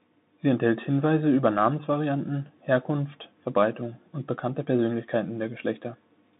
Sie enthält Hinweise über Namensvarianten, Herkunft, Verbreitung und bekannte Persönlichkeiten der Geschlechter.